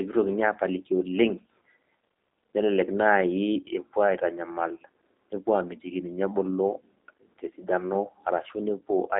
pee eitokini aapaliki oleng. nelelek naaji epuo aitanyamal epuo aamitiki ninye ebulu tesiano arashu nepuo